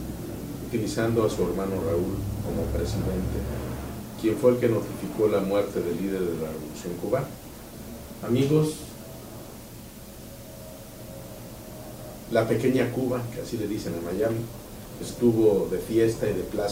utilizando a su hermano Raúl como presidente, quien fue el que notificó la muerte del líder de la Revolución Cubana. Amigos, la pequeña Cuba, que así le dicen en Miami, estuvo de fiesta y de